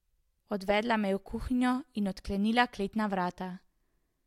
Odvedla me je v kuhinjo in odklenila kletna vrata.